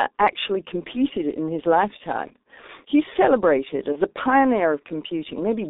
actually completed in his lifetime, he's celebrated as a pioneer of computing, maybe